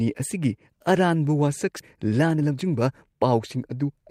ꯑꯁꯤꯒꯤ ꯑꯔꯥꯟꯕ ꯋꯥꯁꯛꯁꯤꯡ ꯂꯥꯟꯅ ꯂꯝꯖꯤꯡꯕ ꯄꯥꯎꯁꯤꯡ ꯑꯗꯨ